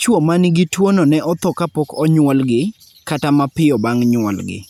chwo ma nigi tuwono ne otho kapok onyuolgi, kata mapiyo bang' nyuolgi.